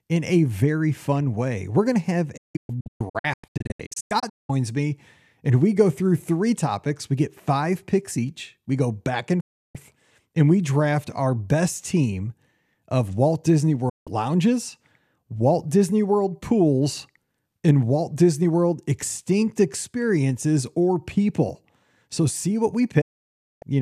in a very fun way. We're going to have a draft today. Scott joins me, and we go through three topics. We get five picks each. We go back and forth, and we draft our best team of Walt Disney World lounges, Walt Disney World pools, and Walt Disney World extinct experiences or people. So see what we pick. You